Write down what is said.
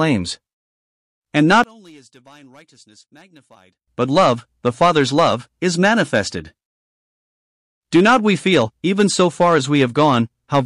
claims. And not only is divine righteousness magnified, but love, the Father's love, is manifested. Do not we feel, even so far as we have gone, how